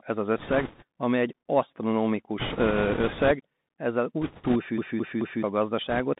ez az összeg, ami egy asztronomikus összeg, ezzel úgy túlfűtötték a gazdaságot,